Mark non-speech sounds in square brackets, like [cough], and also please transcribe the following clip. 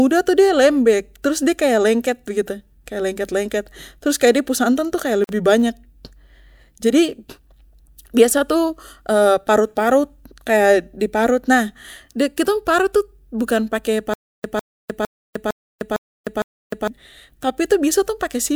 muda tuh de lembek trus de kaya lengket begitu kaya lengket lengket trus kaya de punya santan itu lebih banyak jadi biasa tuh [hesitation] parut parut kaya di parut nah kitong parut tuh bukan pake parutan tapi itu biasa tuh tong pake